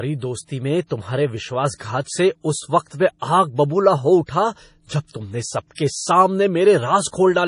दोस्ती में तुम्हारे विश्वासघात से उस वक्त मैं आग बबूला हो उठा जब तुमने सबके सामने मेरे राज़ खोल डाले।